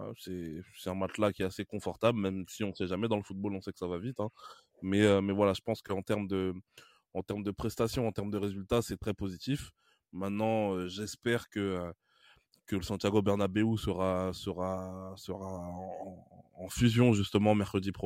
c'est un matelas qui est assez confortable, même si on ne sait jamais dans le football, on sait que ça va vite. Hein. Mais, mais voilà, je pense qu'en termes de, en termes de prestations, en termes de résultats, c'est très positif. Maintenant, j'espère que, que le Santiago Bernabéu sera, sera, sera en, fusion justement mercredi